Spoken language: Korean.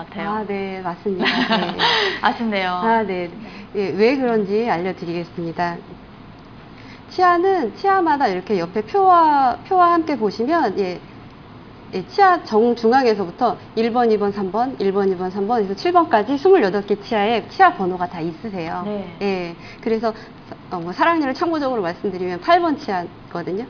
같아요. 아, 네, 맞습니다. 네. 아쉽네요. 아, 네. 네. 왜 그런지 알려드리겠습니다. 치아는 치아마다 이렇게 옆에 표와, 표와 함께 보시면, 예, 치아 정중앙에서부터 1번, 2번, 3번, 1번, 2번, 3번, 에서 7번까지 28개 치아에 치아 번호가 다 있으세요. 네. 예. 그래서 어, 뭐 사랑니를 참고적으로 말씀드리면 8번 치아거든요.